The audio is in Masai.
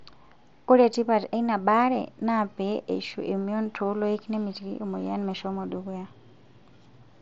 Ore tipat eina baare naa pee eishu emion tooloik nemitiki emoyian meshomo dukuya.